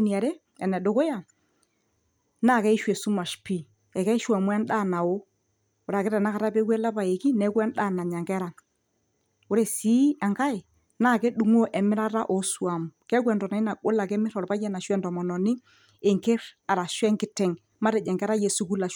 eniare enedukuya naa keishu esumash pii ekeishu amu endaa nawo ore ake tenakata peeku ele paeki neeku endaa nanya inkera ore sii enkae naa kedung'oo emirata osuam keeku entonai nagol ake emirr orpayiani ashu entomononi enkerr arashu enkiteng matejo enkerai esukul arashu